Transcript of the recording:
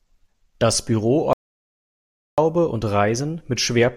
Das Büro Urlaube und Reisen mit Schwerpunkt